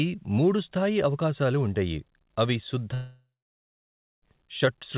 మూడు స్థాయి అవకాశాలు ఉంటాయి, అవి శుద్ద, షట్చ్రుతి.